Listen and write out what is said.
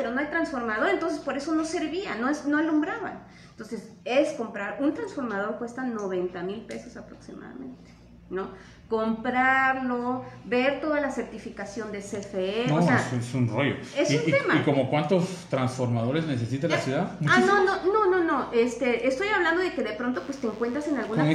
pero no hay transformador, entonces por eso no servía, no, es, no alumbraban. Entonces, es comprar un transformador, cuesta 90 mil pesos aproximadamente. ¿no? comprarlo, ver toda la certificación de CFE. o es, un rollo. Es tema. ¿Y como cuántos transformadores necesita la ciudad? Ah, no, no, no, no, este, estoy hablando de que de pronto pues te encuentras en alguna